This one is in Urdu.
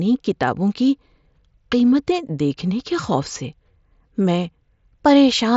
کتابوں کی قیمتیں دیکھنے کے خوف سے میں پریشان